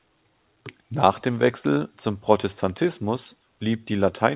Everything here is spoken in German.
Nach dem Wechsel zum Protestantismus blieb die Lateinschule